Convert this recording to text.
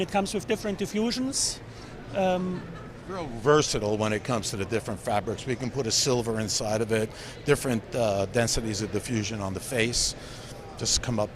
it comes with different diffusions. Um, real versatile when it comes to the different fabrics. We can put a silver inside of it, different uh, densities of diffusion on the face just come up